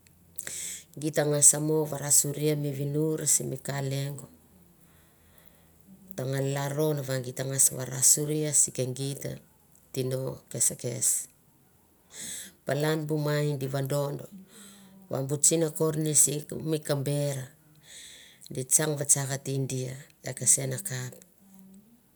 git ta ngas mo varasuria mi vinur simi ka kengo, ta nga laron va git ta ngas varasuria si ke git tino keskes. Palan bu mai di vadond va bu tsinakor ni simi kamber di tsang vatsaktisadia e kesen a kap.